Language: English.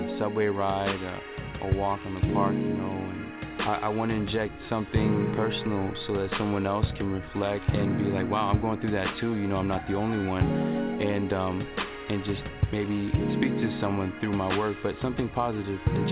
a subway ride, a, a walk in the park, you know, and I, I want to inject something personal so that someone else can reflect and be like, wow, I'm going through that too. You know, I'm not the only one. And um, and just maybe speak to someone through my work, but something positive, inject